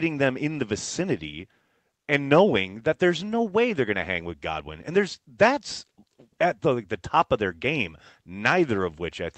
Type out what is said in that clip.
getting them in the vicinity and knowing that there's no way they're going to hang with Godwin, and there's that's at the the top of their game. Neither of which I